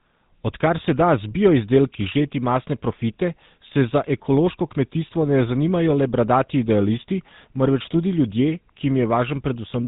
Odkar se da z bio izdelki žeti mastne profite, se za ekološko kmetijstvo ne zanimajo le bradati idealisti, marveč tudi ljudje, ki jim je važen predvsem